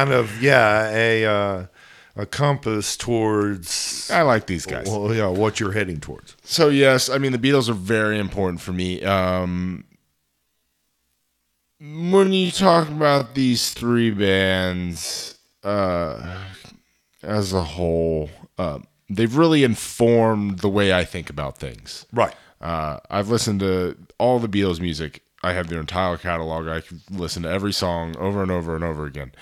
of yeah a uh, a compass towards. I like these guys. Well, yeah, what you're heading towards. So yes, I mean the Beatles are very important for me. Um, when you talk about these three bands uh, as a whole, uh, they've really informed the way I think about things. Right. Uh, I've listened to all the Beatles music. I have their entire catalog. I can listen to every song over and over and over again.